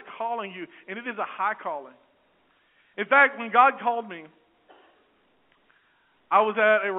calling you, and it is a high calling. In fact, when God called me, I was at a